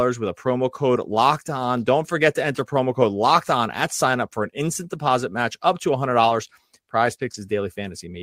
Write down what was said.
with a promo code locked on. Don't forget to enter promo code locked on at sign up for an instant deposit match up to $100. Prize Picks is daily fantasy made